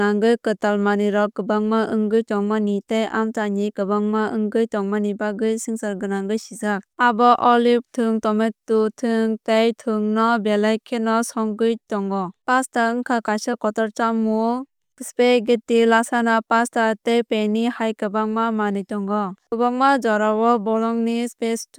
gwnangwi kwtal manwirok kwbangma wngwi tongmani tei amchaini kwbangma wngwi tongmani bagwi swngchar gwnangwi sijak. Abo oliv thwng tomato thwng tei thwng no belai kheno swngwi tongo. Pasta wngkha kaisa kotor chamung spaghetti lasagna pasta tei penne hai kwbangma manwi tongo. Kwbangma jorao bolognese pesto